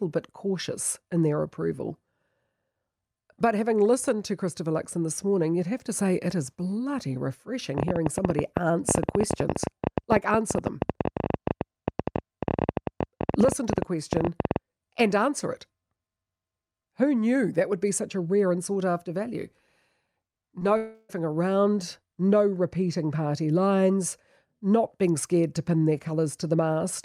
bit cautious in their approval? But having listened to Christopher Luxon this morning, you'd have to say it is bloody refreshing hearing somebody answer questions. Like, answer them. Listen to the question and answer it. Who knew that would be such a rare and sought after value? No faffing around, no repeating party lines, not being scared to pin their colours to the mast,